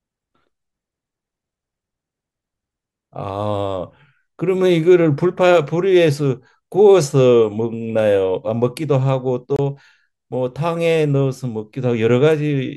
아, 그러면 이거를 불파 불 위에서 구워서 먹나요? 아, 먹기도 하고 또 뭐 탕에 넣어서 먹기도 하고 여러 가지